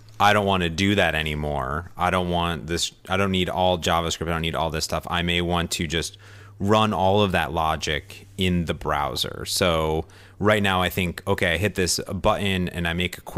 I don't want to do that anymore. I don't want this. I don't need all JavaScript. I don't need all this stuff. I may want to just run all of that logic in the browser. So right now, I think, okay, I hit this button and I make a